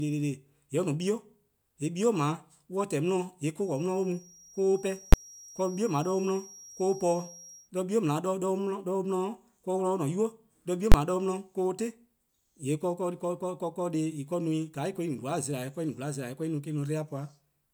:belelele: :yee' on no 'bi, :yee' 'bie' :dao' :mor or :tehn 'di, :yee' 'de 'bie' :dao' 'di 'de or mu or 'pehn, 'de 'bie' :dao' 'de or 'di 'de or 'wluh-dih or-a'a: 'nynuu', 'de 'bie' :dao' 'de 'de or 'ti, :yee' :ka neme no zorn-dih zela-eh :ka en no 'dle+-a po-a. e'